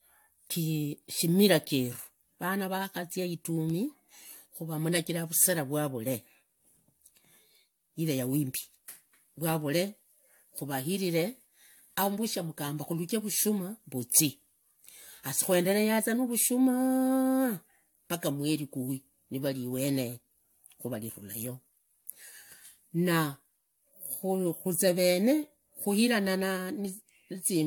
shimira kheru, vana vakhazia itumi khuvamunejera vusera vwavule (ile ya wimbi) vwavule, khuvahiriree, avushee mugamba khuvuhiriree, avushee mugamba khuvulujire vushuma vuzii, has kwendeazaa na vushunaa paka mweri guwii nivari iweneyo khurarirulayo na khuze vene khuhirana na